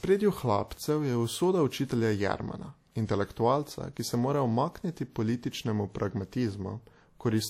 ospredju Hlapcev je usoda učitelja Jermana, intelektualca, ki se mora umakniti političnemu pragmatizmu,